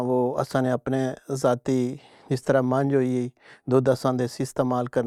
اسساں نے جیڑے اپنے منجھ ہوئی ائی، دودہ اسساں دیسی استعمال کرنے